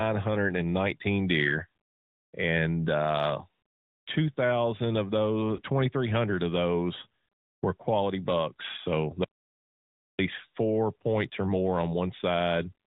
deer and uh, 2,000 of those, 2,300 of those were quality bucks. So those least four points or more on one side.